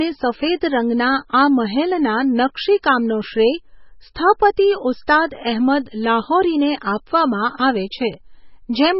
અને સફેદ રંગના આ મહેલના નકશીકામનો શ્રેય સ્થપતિ ઉસ્તાદ અહેમદ લાહોરીને આપવામાં આવે છે, જેમણે